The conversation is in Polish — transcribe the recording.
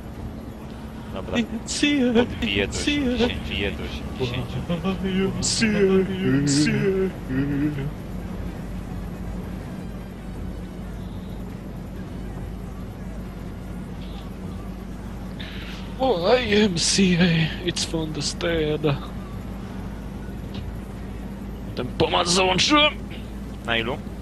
Dobra. Odbiję do 85. Oh, I am CA. It's from the stead. Ten pomad załączyłem! Na ilu?